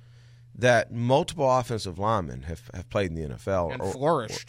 That multiple offensive linemen have, have played in the NFL and or, flourished.